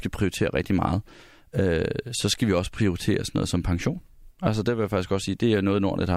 skal prioritere rigtig meget øh, så skal vi også prioritere sådan noget som pension. Altså det vil jeg faktisk også sige, det er noget, Nordnet har